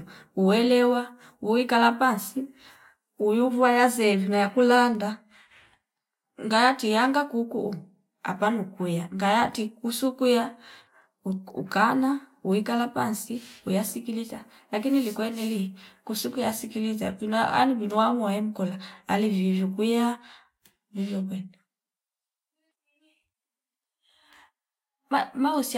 uwelewa uwikala pasi uyuvwa yasevi ngaya kuland ngaati yanga kukuu apanu kuya ngayati kusu kwiya uk- ukala wikala pasi uyasikiliza lakini likweneli kusuku yasikiliza twino ali vino wangae nkola ali vivyo kwia vivyo kwele, ma- mahusiano